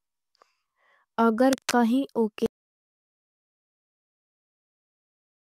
अगर कहीं उके